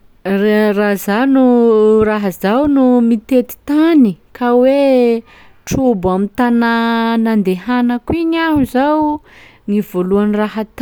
R- raha zaho no raha zaho no mitety tany ka hoe trobo amy tanà nandehanako igny aho zao, gny voalaohany raha